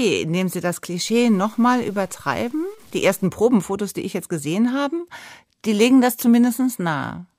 indem Sie das Klischee nochmal übertreiben? Die ersten Probenfotos, die ich jetzt gesehen habe, die legen das zumindest nahe.